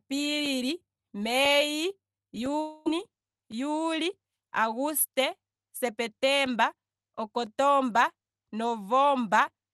apilili, mei, juni, juli, aguste, sepetemba, okotomba, novemba,